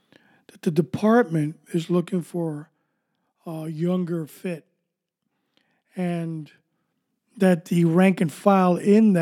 that the department is looking for a younger fit and that the rank and file in